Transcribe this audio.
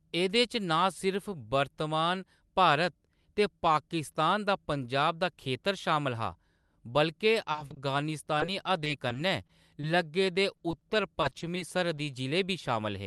एह्‌‌‌दे च नां सिर्फ वर्तमान भारत ते पाकिस्तान दा पंजाब दा खेतर शामल हा, बल्के अफगानिस्तानी हद्दें कन्नै लग्गे दे उत्तर-पच्छमी सरहद्दी जिले बी शामल